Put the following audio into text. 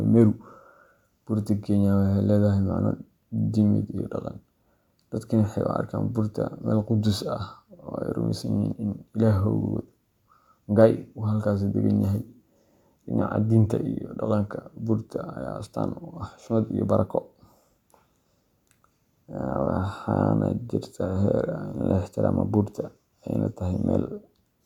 macno diimeed iyo dhaqan. Dadkani waxay u arkaan buurta meel quduus ah, oo ay rumeysan yihiin in Ilaahoodu Ngai uu halkaas deggan yahay. Dhinaca diinta iyo dhaqanka, buurta ayaa astaan u ah xushmad iyo barako, waxaana jirta xeer ah in la ixtiraamo buurta, ayna tahay meel.